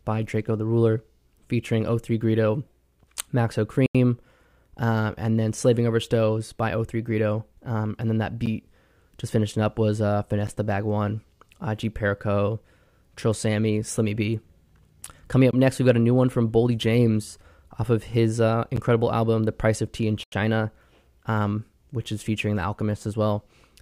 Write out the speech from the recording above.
by Drakeo the Ruler featuring 03 Greedo, Maxo Kream, um, and then Slaving Over Stoves by 03 Greedo. Um, and then that beat just finishing up was uh, Finesse the Bag One, G Perico, Trill Sammy, Slimmy B. Coming up next, we've got a new one from Boldy James off of his uh, incredible album, The Price of Tea in China, um, which is featuring The Alchemist as well.